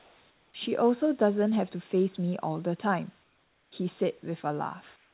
she also doesn't have to face me all the time he said with a laugh